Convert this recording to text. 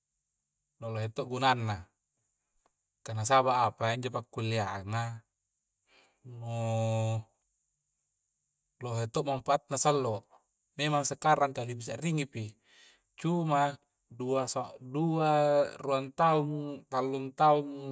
nu lohe to gunangna kah na saba apa injo pakkuliangang'a nu lohe manpaatna sallo memang sekarang tala pi sa'ringipi, cumang dua sam dua ruang tahun tallung tahung tallung